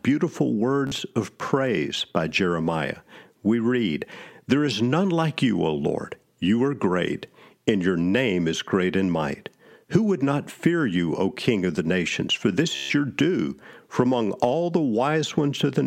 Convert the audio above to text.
beautiful words of praise by Jeremiah. We read, There is none like you, O Lord. You are great, and your name is great in might. Who would not fear you, O King of the nations? For this your due. For among all the wise ones of the